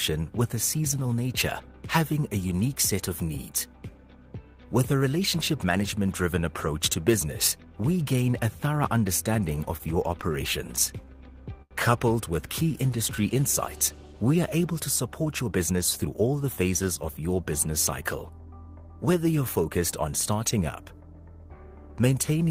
with a seasonal nature, having a unique set of needs. With a relationship management-driven approach to business, we gain a thorough understanding of your operations. Coupled with key industry insights, we are able to support your business through all the phases of your business cycle. Whether you're focused on starting up, maintaining